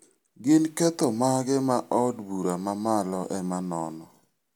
Gin ketho mage ma od mamalo ema nono?